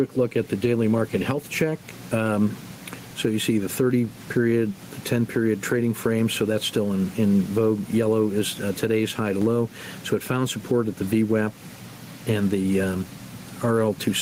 quick look at the daily market health check. Um, so you see the 30 period 10 period trading frame, so that's still in, in vogue. Yellow is uh, today's high to low. So it found support at the VWAP and the um, RL270.